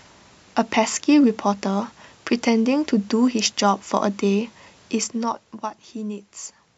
A pesky reporter pretending to do his job for A day is not what he needs